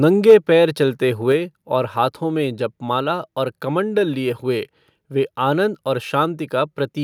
नंगे पैर चलते हुए और हाथों में जपमाला और कमंडल लिए हुए वे आनंद और शांति का प्रतीक